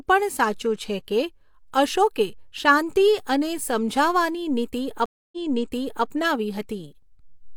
પણ સાચું છે કે અશોકે શાંતિ અને સમજાવાની નીતિ અપનાવી હતી.